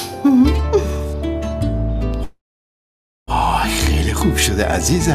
آی خیلی خوب شده عزیزم